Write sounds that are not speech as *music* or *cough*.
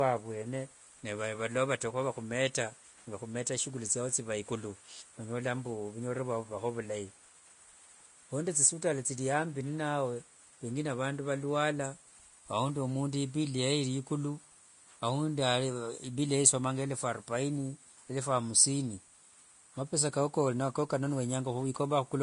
wa avwene, na valava vatukha vakhumeta shughuli thiao thiva ekulu nonyola mbu vunyorereri vwao vuvakho vulai. Khuli nende thisivutali thiliambi inawe, pengine vandu valuana, pengine mundu ibill yae iliekulu, aundi *hesitation* ibill yae isomanga elefu arubainni elefu hamsini, mapesa kao kano kolinako kano niwikombanga khukula